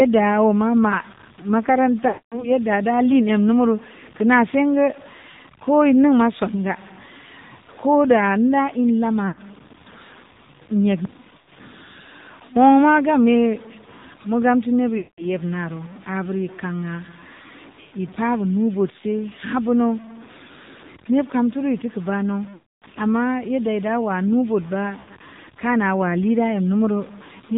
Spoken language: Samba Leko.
yeddə wu ma mə makaranta gaddə da lii əm ne' mu reu kana'a sēngə kō nnma songa ko da da ən lama wu ma gam me' mu gam tō ne' bii nab nareu a bureu kan'a ē pa bu nu bōt si ha bunu ne'b kam tu rii tuku banu ama yedda dawa nu bōot ba'a kana wa le'ra am numu reu mii